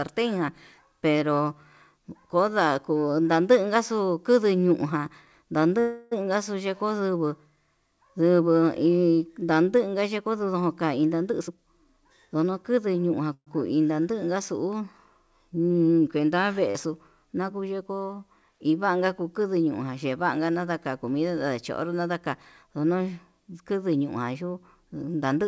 salten ján, pero konda kuu nandunkaxuu kuduu ñuu ján ndandunkaxuu ndeko yunguu nduguu iin nda'a ndanduka chikondoina, chinduxu ndondu kuan uña'a kuini ndandukan xuu kuenta vexuu nakuyeku invanka kuu kundu ñoka'a yevanka nakaka comida na'a ndachonro nadaka kono kunduu ño'a yo'o ndanduxuu.